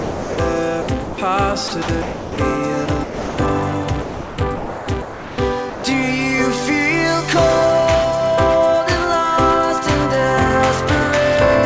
there, impossible.